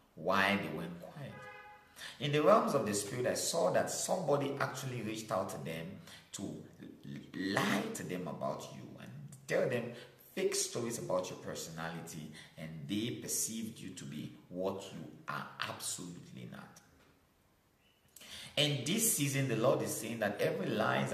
Why they went quiet. In the realms of the spirit, I saw that somebody actually reached out to them to lie to them about you and tell them fake stories about your personality, and they perceived you to be what you are absolutely not. And this season, the Lord is saying that every lies